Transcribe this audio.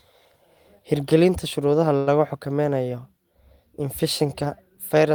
Hirgelinta shuruudaha lagu xakameynayo infekshanka